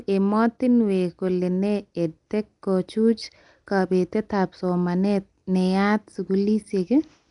ematinwek kole nee EdTech kochuch kabetetab somanet neyat skulishek?